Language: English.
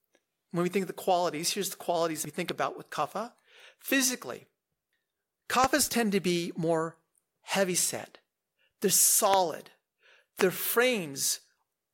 when we think of the qualities, here's the qualities we think about with kapha. Physically, kaphas tend to be more heavy set. They're solid. Their frames